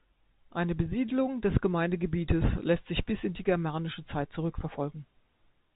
Eine Besiedelung des Gemeindegebietes lässt sich bis in die germanische Zeit zurückverfolgen.